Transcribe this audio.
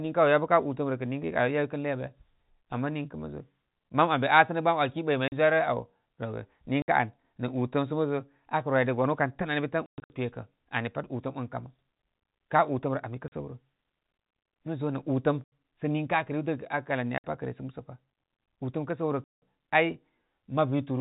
niŋkə aw yabə ka utəm rə kə' niŋkə i aw i kən ləy abə ya? Ama niŋkə' mə zo, mam am be asənəgə bə' an 'waki ɓəyma dwarə āw niŋkə an nə ubartəm sə mə zo, akə rwidəgə wane wow kan tənan on bi tan unə kə pekə. Ani pat utəm on kamə. Kā ubartəm rə ami kə' səw nə. Mə zo nə' ubartəm sə niŋkə akə riwdə a kala niya pat kə resəgə musə pa. Utəm kə sərə ai mabu yuturu